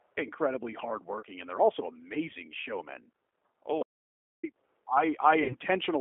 incredibly hardworking and they're also amazing showmen. Oh, I, I, I intentionally